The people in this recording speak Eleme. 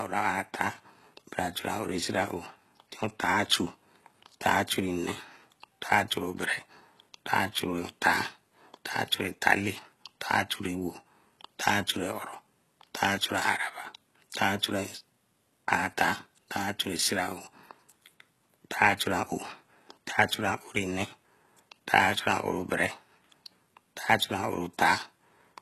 ora atar bere achuri oro siraou, tar chu, ta chu nne, tachu obere, ta chu otar, atchu talle, tachu ewo, tachu oro, tachu araba, tachu atar, tachu siraou, tachu aowe, tachu ore nne, tachu ero bere, tachu aowe, tachu